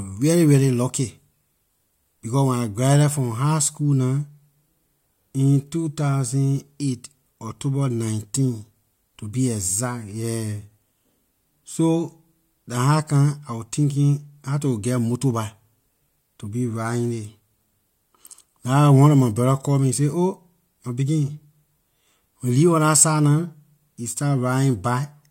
really really lucky becor when I graduated from high school nah in two thousand eight october 19 to be exact, yeah, so dah how come I wor thinking how to geh motorbike to be riding aay dah how one of my brother call me he say oh my pekin when you leave on dah side nah you start riding bike